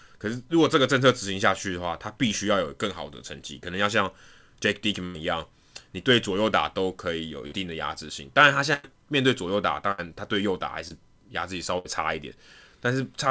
可是，如果这个政策执行下去的话，他必须要有更好的成绩，可能要像 Jake Dickman 一样，你对左右打都可以有一定的压制性。当然，他现在面对左右打，当然他对右打还是压制力稍微差一点，但是差